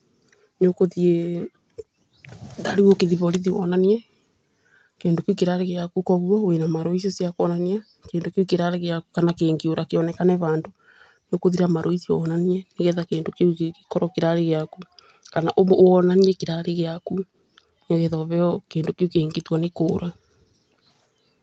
ta rĩu ũngĩthiĩ borithi wonanie kĩndũ kĩu kĩrarĩ gĩaku wĩna marũa ma kuonania kĩndũ kĩu kĩrarĩ gĩaku ona kĩngĩũra kana kĩonekane handũ. Ũgũthiĩ na marũa mau wonanie nĩgetha kĩndũ kĩu kĩngĩkorwo kĩrarĩ gĩaku kana wonanie kĩrarĩ gĩaku nĩgetha ũneo kĩndũ kĩu kĩngĩtua nĩ kũra.